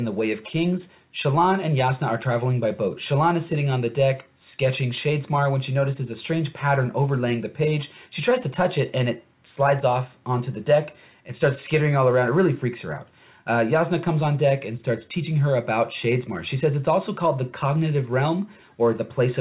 The Way of Kings, Shallan and Jasnah are traveling by boat. Shallan is sitting on the deck, sketching Shadesmar when she notices a strange pattern overlaying the page. She tries to touch it and it slides off onto the deck and starts skittering all around. It really freaks her out. Uh, Jasnah comes on deck and starts teaching her about Shadesmar. She says it's also called the cognitive realm or the place